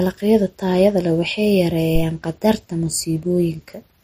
Dalagyada tayada leh waxay yareeyaan khatarta masiibooyinka.